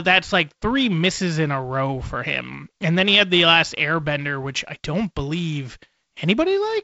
that's like three misses in a row for him. And then he had the last Airbender, which I don't believe anybody